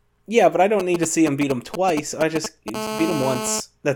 yeah, but I don't need to see him beat him twice. I just beat him once. That's